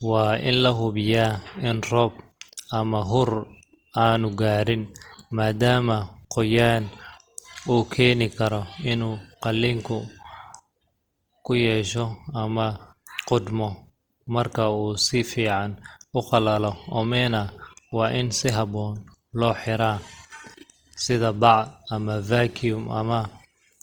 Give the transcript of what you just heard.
waa in la hubiyaa in roob ama huur aanu gaarin, maadaama qoyaan uu keeni karo inuu kalluunka ur yeesho ama qudhmo. Marka uu si fiican u qalalo, omena waa in si habboon loo xiraa, sida bacaha vacuum ah ama